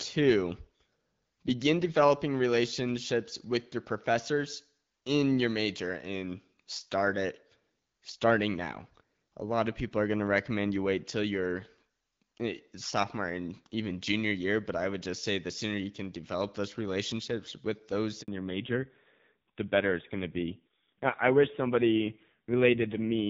two begin developing relationships with your professors in your major and start it starting now. A lot of people are going to recommend you wait till your eh, sophomore and even junior year, but I would just say the sooner you can develop those relationships with those in your major, the better it's going to be. I wish somebody related to me